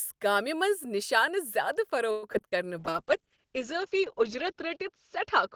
کامہ منٛز نِشانہٕ زیادٕ فروخت كرنہٕ باپتھ اضٲفی اجرت رٔٹتھ سیٹھاہ